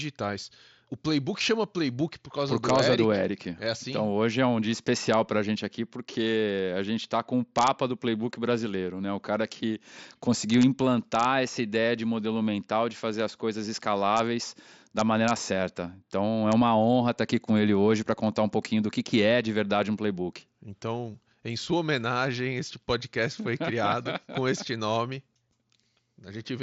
Digitais. O playbook chama playbook por causa, por do, causa Eric. do Eric. É assim. Então hoje é um dia especial para a gente aqui porque a gente está com o papa do playbook brasileiro, né? O cara que conseguiu implantar essa ideia de modelo mental de fazer as coisas escaláveis da maneira certa. Então é uma honra estar tá aqui com ele hoje para contar um pouquinho do que, que é de verdade um playbook. Então, em sua homenagem, este podcast foi criado com este nome. A gente